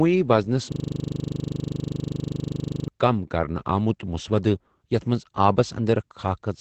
وزنَس کم کرنہٕ آمُت مُسوَدٕ یتھ منٛز آبَس انٛدر خاکَس